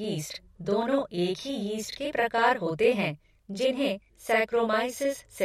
yeast, दोनों एक ही यीस्ट के प्रकार होते हैं जिन्हें सैक्रोमाइसिस